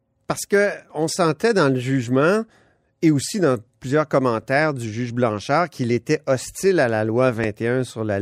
Parce qu'on sentait dans le jugement et aussi dans plusieurs commentaires du juge Blanchard qu'il était hostile à la loi 21 sur la